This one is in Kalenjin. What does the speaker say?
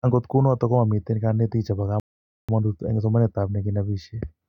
agot kunoto, komamiten konetik chebo kamuut eng somanetab neginooishei